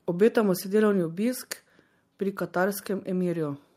Obetamo si delovni obisk pri katarskem emirju.